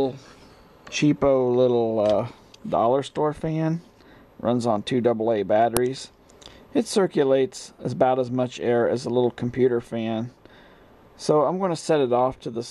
cheapo little uh, dollar store fan. Runs on two AA batteries. It circulates about as much air as a little computer fan. So I'm going to set it off to the